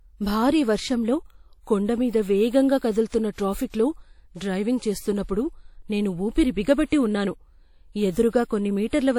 భారీ వర్షంలో కొండ మీద వేగంగా కదులుతున్న ట్రాఫిక్లో డ్రైవింగ్ చేస్తున్నప్పుడు నేను ఊపిరి బిగపట్టి ఉన్నాను! ఎదురుగా కొన్ని మీటర్ల